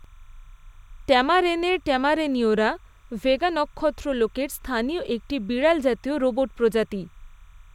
ট্যামারেনের ট্যামারেনীয়রা ভেগা নক্ষত্রলোকের স্থানীয় একটি বিড়াল জাতীয় রোবট প্রজাতি।